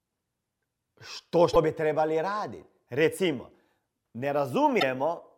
Što što bi trebali raditi. Recimo, ne razumijemo